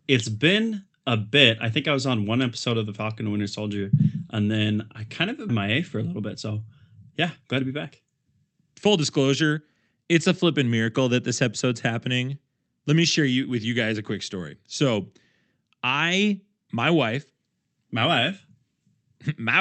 It's been a bit. I think I was on one episode of The Falcon and Winter Soldier, and then I kind of have MIA for a little bit. So, yeah, glad to be back. Full disclosure, it's a flippin' miracle that this episode's happening let me share you with you guys a quick story. So, I, my wife, my wife, my